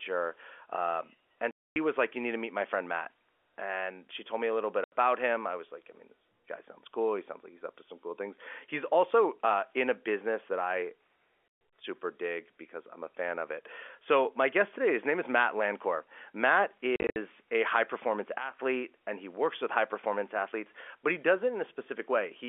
teacher. Um, and was like, You need to meet my friend Matt and she told me a little bit about him. I was like, I mean, this guy sounds cool. He sounds like he's up to some cool things. He's also uh, in a business that I super dig because I'm a fan of it. So my guest today, his name is Matt Lancor. Matt is a high performance athlete and he works with high performance athletes, but he does it in a specific way. He